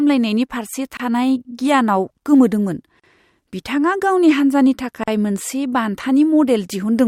साम्लायनायनि फारसे थानाय गियानाव गोमोदोंमोन। बिथाङा गावनि हान्जानि थाखाय मोनसे बान्थानि मडेल दिहुनदोंमोन!